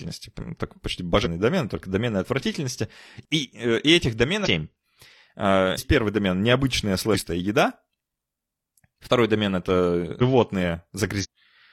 Так, почти божественные домены, только домены отвратительности. И, э, и этих доменов 7. А, есть первый домен — необычная слэш нечистая еда. Второй домен — это животные загрязнения.